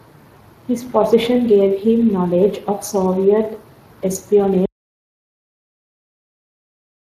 His position gave him knowledge of Soviet espionage